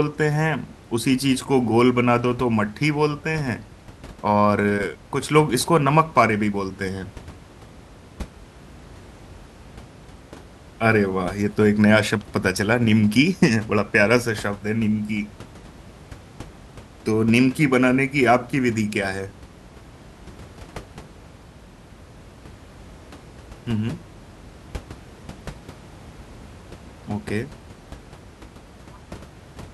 बोलते हैं उसी चीज को गोल बना दो तो मट्ठी बोलते हैं और कुछ लोग इसको नमक पारे भी बोलते हैं अरे वाह ये तो एक नया शब्द पता चला निमकी बड़ा प्यारा सा शब्द है निमकी तो निमकी बनाने की आपकी विधि क्या है हम्म ओके